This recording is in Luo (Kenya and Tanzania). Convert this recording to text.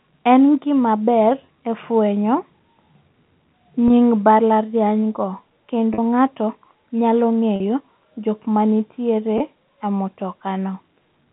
En gima ber e fwenyo nying mbalariany go kendo ng'ato nyalo ng'eyo jok manitiere e motoka no.